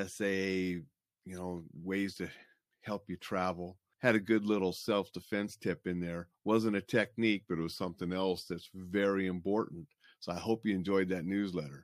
you know, ways to help you travel. Had a good little self defense tip in there. Wasn't a technique, but it was something else that's very important. So I hope you enjoyed that newsletter.